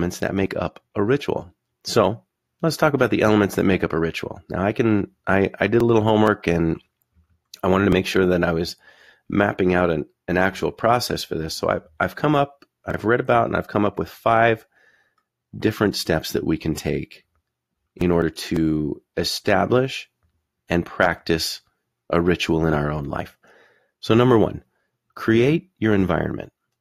that make up a ritual. So, let's talk about the elements that make up a ritual. Now, I can I, I did a little homework and I wanted to make sure that I was mapping out an, an actual process for this. So I've I've come up, I've read about, and I've come up with five different steps that we can take in order to establish and practice a ritual in our own life. So number one, create your environment.